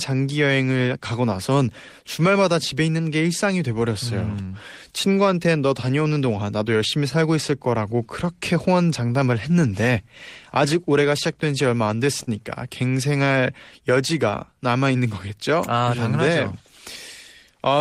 장기 여행을 가고 나선 주말마다 집에 있는 게 일상이 돼버렸어요. 음. 친구한텐 너 다녀오는 동안 나도 열심히 살고 있을 거라고 그렇게 호언장담을 했는데 아직 올해가 시작된 지 얼마 안 됐으니까 갱생할 여지가 남아 있는 거겠죠. 아 당연하죠. 아